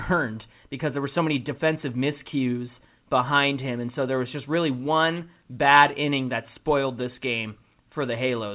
earned because there were so many defensive miscues behind him. And so there was just really one bad inning that spoiled this game for the Halos.